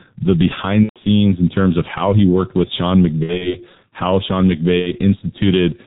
the behind scenes in terms of how he worked with Sean McVay, how Sean McVay instituted